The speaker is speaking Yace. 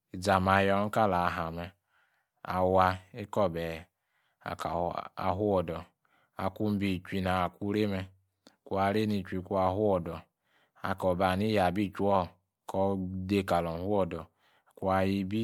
Izame ayoor ni kala haa me. Awaa ikor obahe akah fuodor akung bi tchui na haa kung rei me kung arei nitchui kung afuodor. Akoba ha ni yabi ituior koor dei kalung fuodor kung ayibi